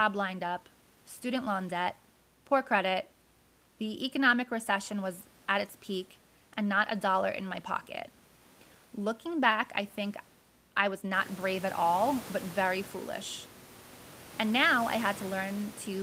lined up, student loan debt, poor credit. The economic recession was at its peak and not a dollar in my pocket. Looking back, I think I was not brave at all, but very foolish. And now I had to learn to